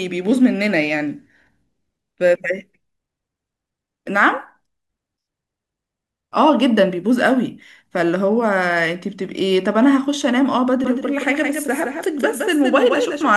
بيبوظ مننا يعني ف... ف- نعم اه جدا بيبوظ قوي فاللي هو انت بتبقي طب انا هخش انام اه بدري وكل حاجه بس همسك بس الموبايل اشوف ما